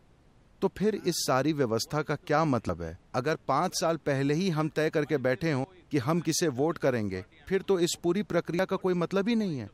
तो फिर इस सारी व्यवस्था का क्या मतलब है अगर पाँच साल पहले ही हम तय करके बैठे हों कि हम किसे वोट करेंगे फिर तो इस पूरी प्रक्रिया का कोई मतलब ही नहीं है